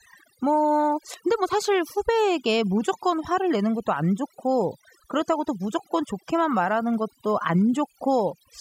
뭐, 근데 뭐 사실 후배에게 무조건 화를 내는 것도 안 좋고, 그렇다고 또 무조건 좋게만 말하는 것도 안 좋고,